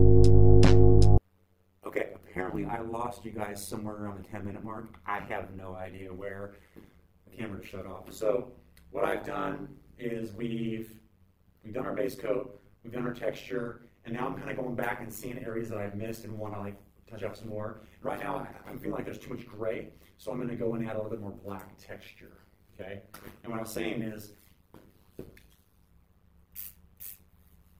apparently I lost you guys somewhere around the 10 minute mark. I have no idea where the camera just shut off. So what I've done is we've, we've done our base coat, we've done our texture, and now I'm kind of going back and seeing areas that I've missed and want to like touch up some more. And right now I'm feeling like there's too much gray, so I'm gonna go and add a little bit more black texture, okay? And what I was saying is,